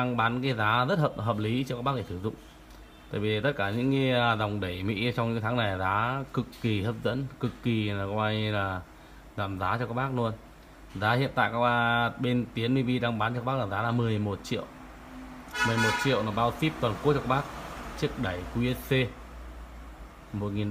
đang bán cái giá rất hợp hợp lý cho các bác để sử dụng tại vì tất cả những cái à, dòng đẩy Mỹ trong cái tháng này giá cực kỳ hấp dẫn cực kỳ là coi là giảm giá cho các bác luôn giá hiện tại các bác bên tiến BB đang bán cho các bác là giá là 11 triệu 11 triệu là bao ship toàn quốc cho các bác chiếc đẩy QSC một nghìn